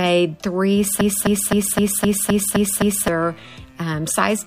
made three sets together, um, sized